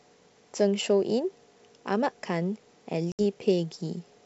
Zeng Shouyin Ahmad Khan and Lee Peh Gee